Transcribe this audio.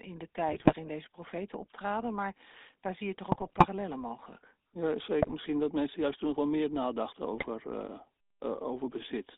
in de tijd waarin deze profeten optraden. Maar daar zie je toch ook wel parallellen mogelijk. Ja, zeker. Misschien dat mensen juist toen wel meer nadachten over, eh, eh, over bezit.